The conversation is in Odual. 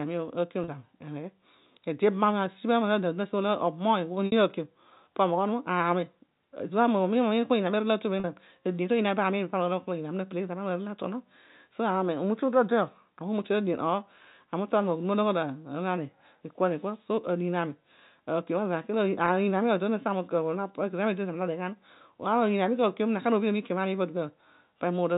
oniin ami aakiom zami o eneghe. Ede ibamawumy. siibh aasi mõbhõ obam ony oniin aakiom omoghonio. Ami ezebho ami omiin ughol ọniin ami na tu, adien toniin ami benaan bhaami umuiin õ paami naaloghõm akõl oniin ami napeleghi zami. So aami. ami umute uru ta debhõ. ami umute dio dien or ami lio maghudum olo oghol ami ekua nekua. So oniin ami aakiom gha zami. omin siibh etede amiem ekana ezõor mo degheghani. Oniin ami kaakiom zina kana obhin maahiki ipa bho. pama eemu õolo